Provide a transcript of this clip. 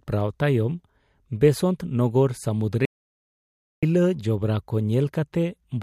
ᱦᱮᱯᱣᱟᱨ ᱛᱟᱭᱚᱢ ᱵᱮᱥᱚᱱᱛ ᱱᱟᱜᱟᱨ ᱥᱟᱹᱢᱩᱫ ᱢᱟᱹᱭᱞᱟᱹ ᱡᱚᱵᱽᱨᱟ ᱠᱚ ᱧᱮᱞ ᱠᱟᱛᱮ